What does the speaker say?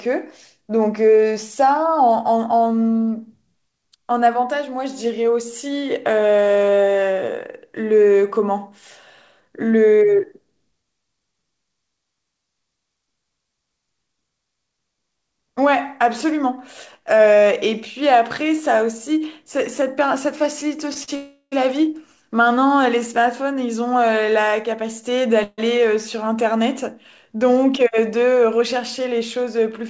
eux. Donc euh, ça, en, en, en avantage, moi, je dirais aussi euh, le comment? Mm. Le, Ouais, absolument. Euh, et puis après, ça aussi, ça, ça te, per- ça te facilite aussi la vie. Maintenant, euh, les smartphones, ils ont euh, la capacité d'aller euh, sur Internet, donc euh, de rechercher les choses plus